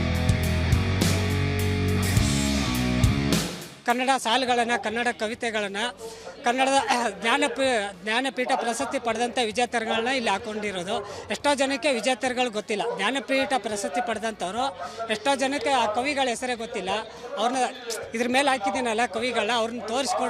ಕನ್ನಡ ಸಾಲುಗಳನ್ನು ಕನ್ನಡ ಕವಿತೆಗಳನ್ನು ಕನ್ನಡದ ಜ್ಞಾನಪೀ ಜ್ಞಾನಪೀಠ ಪ್ರಶಸ್ತಿ ಪಡೆದಂಥ ವಿಜೇತರುಗಳನ್ನ ಇಲ್ಲಿ ಹಾಕೊಂಡಿರೋದು ಎಷ್ಟೋ ಜನಕ್ಕೆ ವಿಜೇತರುಗಳು ಗೊತ್ತಿಲ್ಲ ಜ್ಞಾನಪೀಠ ಪ್ರಶಸ್ತಿ ಪಡೆದಂಥವ್ರು ಎಷ್ಟೋ ಜನಕ್ಕೆ ಆ ಕವಿಗಳ ಹೆಸರೇ ಗೊತ್ತಿಲ್ಲ ಅವ್ರನ್ನ ಇದ್ರ ಮೇಲೆ ಹಾಕಿದ್ದೀನಲ್ಲ ಕವಿಗಳನ್ನ ಅವ್ರನ್ನ ತೋರಿಸ್ಕೊಟ್ಬಿಟ್ಟು